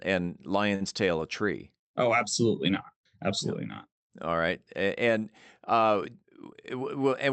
and lion's tail a tree. Oh, absolutely not. Absolutely yeah. not. All right, and uh, we'll, and